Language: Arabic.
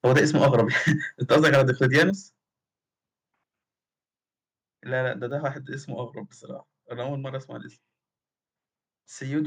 هو ده اسمه أغرب أنت قصدك على دقيقتيانوس؟ لا لا ده ده واحد اسمه أغرب بصراحة أنا أول مرة أسمع الاسم